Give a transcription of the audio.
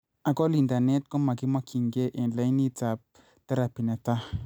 Ako lindane komakimokyinkee eng lainit ab teraphy netaa